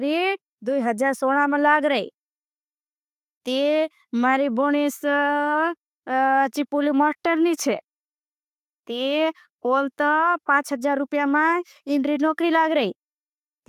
में लाग रही मारी। बोनीश चिपूली मॉट्टर नी छे वोलत रुप्या में इनरी नोकरी लाग। रही